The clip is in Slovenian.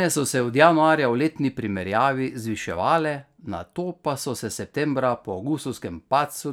so se od januarja v letni primerjavi zviševale, nato pa so se septembra po avgustovskem padcu